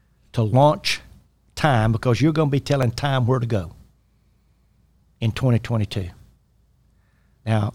to launch time because you're going to be telling time where to go in 2022. Now